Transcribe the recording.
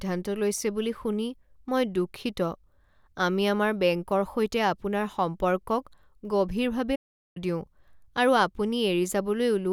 সিদ্ধান্ত লৈছে বুলি শুনি মই দুঃখিত। আমি আমাৰ বেংকৰ সৈতে আপোনাৰ সম্পৰ্কক গভীৰভাৱে দিওঁ, আৰু আপুনি এৰি যাবলৈ